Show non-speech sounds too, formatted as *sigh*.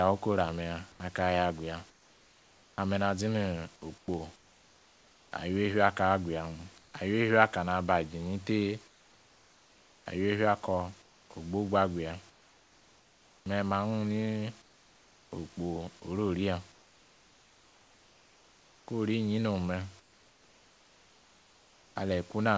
awa niko oru amoh ya aka aya agu ya, ameh na zina okpo awu yefia aka na badji nji tie' awu yefia akor ogbogba aguya, mme' ma angun nini okpo, orori-ya *hesitation* ko ori nom mme alie kuna